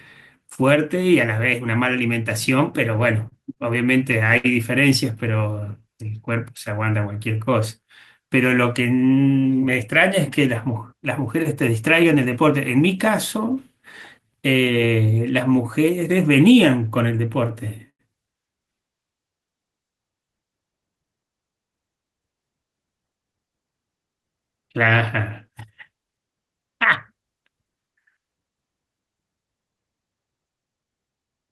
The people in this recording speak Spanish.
fuerte y a la vez una mala alimentación, pero bueno, obviamente hay diferencias, pero el cuerpo se aguanta cualquier cosa. Pero lo que mm, me extraña es que las, mu- las mujeres te distraigan del deporte. En mi caso, eh, las mujeres venían con el deporte. Claro.